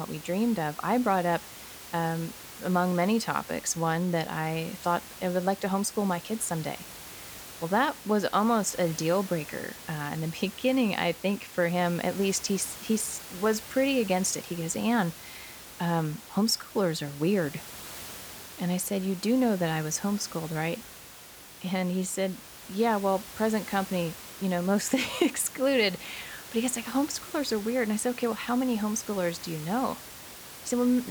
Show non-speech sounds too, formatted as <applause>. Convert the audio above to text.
what we dreamed of, I brought up, um, among many topics, one that I thought I would like to homeschool my kids someday. Well, that was almost a deal breaker uh, in the <laughs> beginning. I think for him, at least, he he was pretty against it. He goes, "Anne, um, homeschoolers are weird." And I said, "You do know that I was homeschooled, right?" And he said, "Yeah, well, present company, you know, <laughs> mostly excluded." But he gets like, "Homeschoolers are weird." And I said, "Okay, well, how many homeschoolers do you know?" He said, Well,